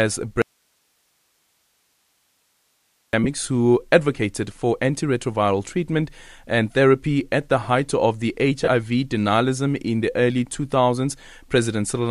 as breastfeeding. academics who advocated for antiretroviral treatment and therapy at the height of the HIV denialism in the early 2000s. President Cyril